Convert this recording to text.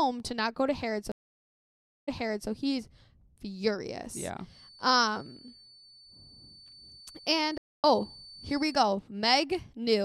to not go to Herod, so he's furious. Yeah. Um and oh, here we go. Meg knew.